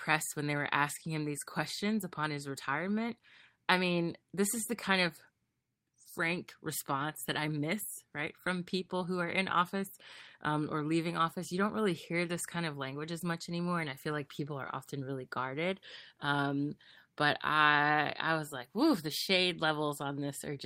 press when they were asking him these questions upon his retirement. I mean, this is the kind of frank response that I miss, right, from people who are in office um, or leaving office. You don't really hear this kind of language as much anymore, and I feel like people are often really guarded. Um, but I, I was like, woo, the shade levels on this are